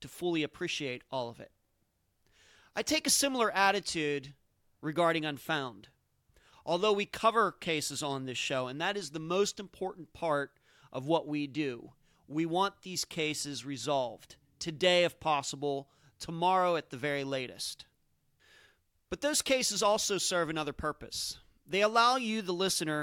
to fully appreciate all of it. I take a similar attitude regarding Unfound. Although we cover cases on this show, and that is the most important part of what we do. We want these cases resolved today, if possible, tomorrow at the very latest. But those cases also serve another purpose. They allow you, the listener,